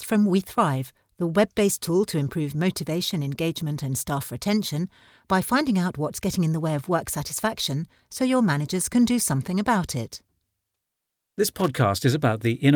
from We Thrive, the web based tool to improve motivation, engagement, and staff retention by finding out what's getting in the way of work satisfaction so your managers can do something about it. This podcast is about the inner